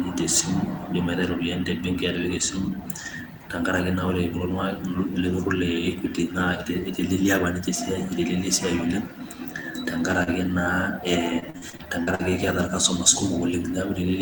te simu. Idim aitau iropiyiani te benki atipika esimu. Tenkaraki na ore kulo tung'anak le Equity ekigili aponiki esiai, ekinteleliki esiai oleng',tenkaraki naa e tenkaraki keeta irkasomas kumok oleng'. Neeku keeta